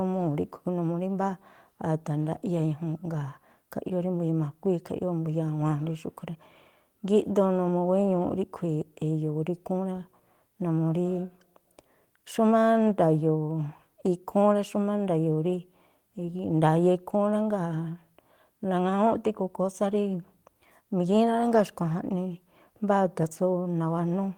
numuu̱ ríꞌkhui̱, numuu rí mbáá ada̱ ndaꞌya ñajuu̱nꞌ, jngáa̱ khaꞌyoo rí mbu̱yamakuíi̱, khaꞌyoo mbu̱ya̱waa̱n rí xúꞌkhui̱ rá. Gíꞌdoo numuu wéñuuꞌ ríꞌkhui̱ e̱yo̱o̱ rí ikhúún rá, numuu rí xúmá nda̱yo̱o̱ ikhúún rá, xúmá nda̱yo̱o̱ ikhúún rí nda̱ya ikhúún rá jngáa̱ naŋawúnꞌ tikhu kósá rí migíná, jngáa̱ xkui̱ jaꞌnii mbáá ada̱ tsú nawanúú.